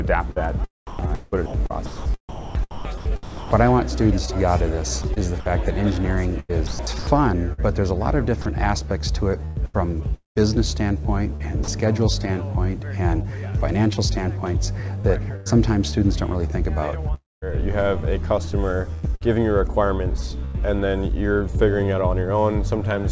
adapt that uh, and put it in process. What I want students to get out of this is the fact that engineering is fun, but there's a lot of different aspects to it from business standpoint and schedule standpoint and financial standpoints that sometimes students don't really think about. You have a customer giving you requirements and then you're figuring it out on your own, sometimes